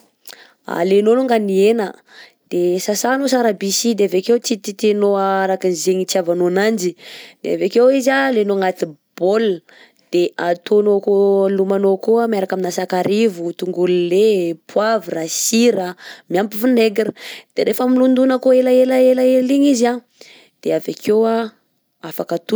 a:alenao alongany hena, de sasanao sara by sy, de avekeo titititihinao araka zegny hitiavanao ananjy, de avekeo izy an alenao agnaty bol, de ataonao akao lomanao akao miaraka amina sakarivo, tongolo lay, poavra, sira miampy vinaigre, de rehefa milondona akao elaela elaela igny izy an de avekeo an afaka